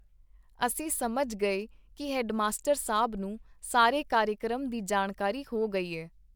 ਅਸੀਂ ਸਮਜ ਗਏ ਕੀ ਹੈਡਮਾਸਟਰ ਸਾਬ ਨੂੰ ਸਾਰੇ ਕਾਰਿਕਰਮ ਦੀ ਜਾਣਕਾਰੀ ਹੋ ਗਈ ਏ.